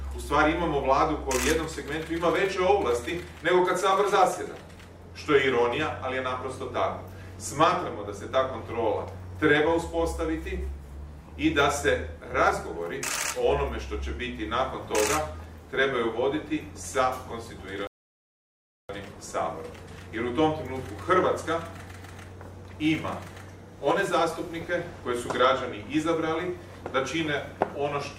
u stvari imamo vladu koja u jednom segmentu ima veće ovlasti nego kad Sabor zasjeda. Što je ironija, ali je naprosto tako. Smatramo da se ta kontrola treba uspostaviti i da se razgovori o onome što će biti nakon toga trebaju voditi sa konstituiranim saborom. Jer u tom trenutku Hrvatska ima one zastupnike koje su građani izabrali da čine ono što